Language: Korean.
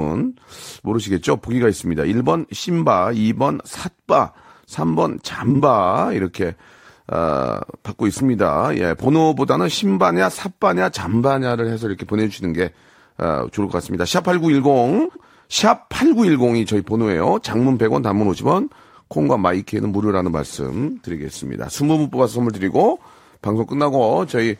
이름은 모르시겠죠? 보기가 있습니다. 1번 신바, 2번 삿바, 3번 잠바 이렇게 어, 받고 있습니다. 예. 번호보다는 신바냐, 삿바냐, 잠바냐를 해서 이렇게 보내주시는 게 어, 좋을 것 같습니다. 샵 8910, 샵8910이 저희 번호예요. 장문 100원, 단문 50원, 콩과 마이키에는 무료라는 말씀 드리겠습니다. 20분 뽑아서 선물 드리고 방송 끝나고 저희